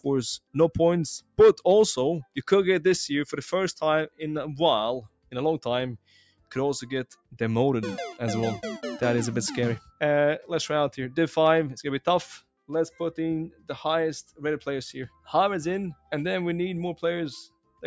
course, no points. But also, you could get this year for the first time in a while, in a long time, could also get demoted as well. That is a bit scary. Uh, let's try out here. Div 5, it's gonna be tough. Let's put in the highest rated players here. Havertz in, and then we need more players that